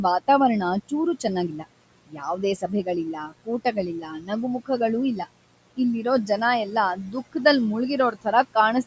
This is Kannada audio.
ವಾತಾವರಣ ಚೂರೂ ಚೆನ್ನಾಗಿಲ್ಲ.. ಯಾವ್ದೇ ಸಭೆಗಳಿಲ್ಲ, ಕೂಟಗಳಿಲ್ಲ, ನಗುಮುಖಗಳೂ ಇಲ್ಲ. ಇಲ್ಲಿರೋ ಜನ ಎಲ್ಲ ದುಃಖದಲ್ಲ್ ಮುಳ್ಗಿರೋರ್‌ ಥರ